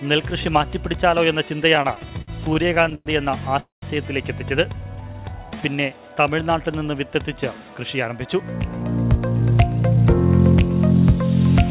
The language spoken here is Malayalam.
നെൽകൃഷി മാറ്റിപ്പിടിച്ചാലോ എന്ന ചിന്തയാണ് സൂര്യകാന്തി എന്ന ആശയത്തിലേക്ക് എത്തിച്ചത് പിന്നെ തമിഴ്നാട്ടിൽ നിന്ന് വിത്തെത്തിച്ച് കൃഷി ആരംഭിച്ചു